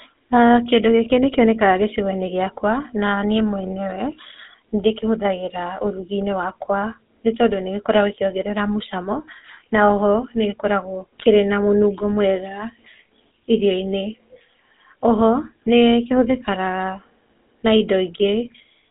Kĩndũ gĩkĩ nĩkĩonekaga gĩcigo gĩakwa na niĩ mwenyewe nĩndĩkĩhũthagĩra ũrugi-inĩ wakwa, nĩ tondũ nĩgĩkoragwo gĩkĩongerera mũcamo, na oho nĩgĩkoragwo kĩrĩ na mũnungo mwega irio-inĩ. Oho nĩkĩhũthĩkaga na indo ingĩ